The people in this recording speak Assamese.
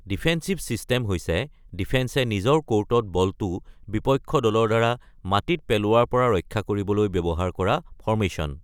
ডিফেন্সিভ ছিষ্টেম হৈছে ডিফেন্সে নিজৰ ক’ৰ্টত বলটো বিপক্ষ দলৰ দ্বাৰা মাটিত পেলোৱাৰ পৰা ৰক্ষা কৰিবলৈ ব্যৱহাৰ কৰা ফৰ্মেশ্যন।